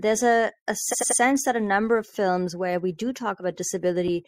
There's a, a sense that a number of films where we do talk about disability